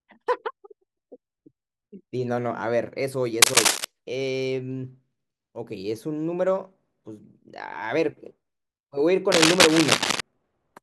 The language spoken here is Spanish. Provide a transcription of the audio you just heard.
Sí, no, no, a ver, es hoy, es hoy. Em, ok, es un número, pues, a ver, me voy a ir con el número uno.